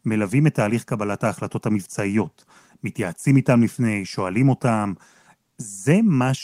מלווים את תהליך קבלת ההחלטות המבצעיות. מתייעצים איתם לפני, שואלים אותם, זה משהו